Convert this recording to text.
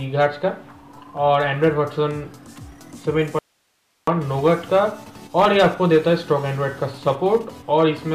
का और Android version one nougat का और ये आपको देता है स्टॉक एंड्रॉयड का सपोर्ट और इसमें